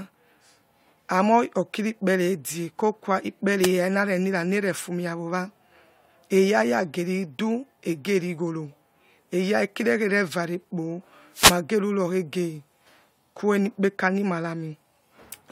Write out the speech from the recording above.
amo okirikpere idge kokua ikpere era nareni rarefu mia wowa eyaya geridu egeri goro iya ekekherevariowokpo mase rurokhege quenikpeka